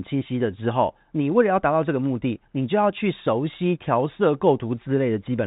清晰的之后，你为了要达到这个目的，你就要去熟悉调色、构图之类的基本